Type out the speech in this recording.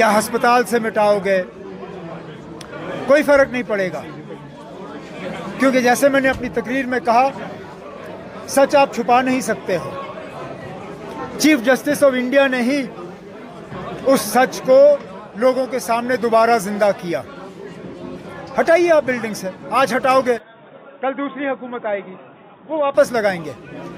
या अस्पताल से मिटाओगे कोई फ़र्क नहीं पड़ेगा क्योंकि जैसे मैंने अपनी तकरीर में कहा सच आप छुपा नहीं सकते हो चीफ जस्टिस ऑफ इंडिया ने ही उस सच को लोगों के सामने दोबारा ज़िंदा किया हटाइए आप बिल्डिंग से आज हटाओगे कल दूसरी हुकूमत आएगी वो वापस लगाएंगे